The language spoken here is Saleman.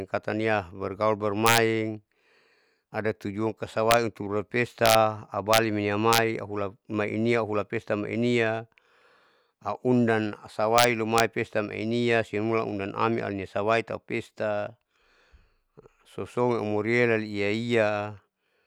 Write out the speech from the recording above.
tingkatan ya bergaul aubarmaing ada tujuan ka sawai untuk hula pestaabali inamai hula mainia hula pesta mainia, au undang sawai lomai pesta ania soamula undang ami ania sawai tahu pesta soson amoriela liiaia,